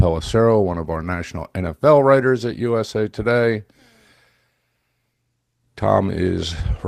Pelissero, one of our national NFL writers at USA Today. Tom is